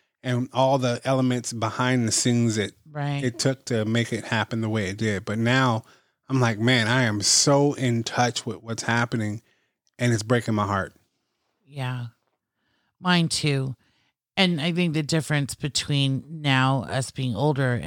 and all the elements behind the scenes that right. it took to make it happen the way it did. But now I'm like, man, I am so in touch with what's happening and it's breaking my heart. Yeah. Mine too. And I think the difference between now us being older and